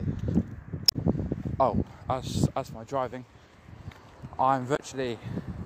Oh, as as my driving, I'm virtually